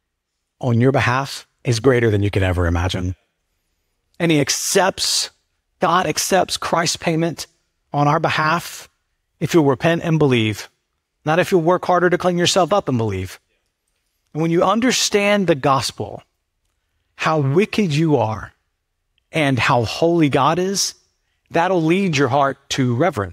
on your behalf is greater than you can ever imagine and he accepts, God accepts Christ's payment on our behalf if you'll repent and believe, not if you'll work harder to clean yourself up and believe. And when you understand the gospel, how wicked you are and how holy God is, that'll lead your heart to reverence.